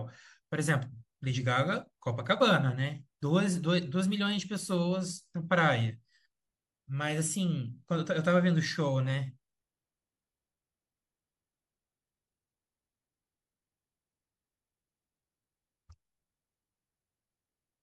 Por exemplo, Lady Gaga, Copacabana, né? Dois, dois, duas milhões de pessoas na praia. Mas assim, quando eu ta- eu tava vendo o show, né?